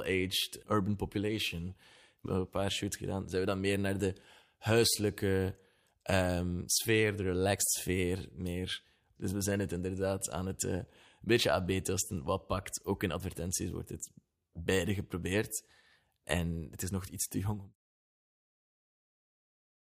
middle-aged urban population. We hebben een paar shoots gedaan. Zijn we dan meer naar de huiselijke ehm, sfeer, de relaxed sfeer meer. Dus we zijn het inderdaad aan het... Eh, een beetje AB testen. Wat pakt? Ook in advertenties wordt dit beide geprobeerd. En het is nog iets te jong om te zeggen van oké, we gaan deze of deze kant uit.